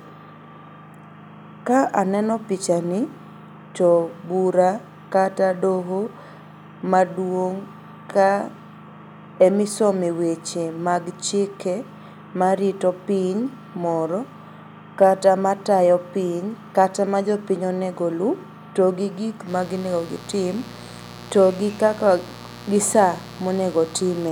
Ka aneno pichani to bura kata doho maduong' ka emisome weche mag chike marito piny moro kata matayo piny kata ma jopiny onego oluu to gi gik monego gitim, to gi kaka, gi saa monego otime.